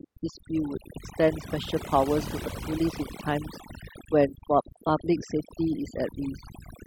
this Bill would extend special powers to the police in times when public safety is at risk